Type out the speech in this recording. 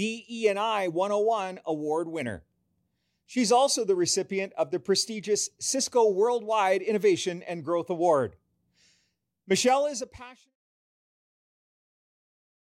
DE&I 101 award winner. She's also the recipient of the prestigious Cisco Worldwide Innovation and Growth Award. Michelle is a passionate advocate for women, diversity, and